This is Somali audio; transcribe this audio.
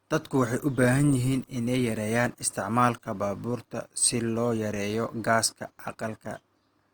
Dadku waxay u baahan yihiin inay yareeyaan isticmaalka baabuurta si loo yareeyo gaaska aqalka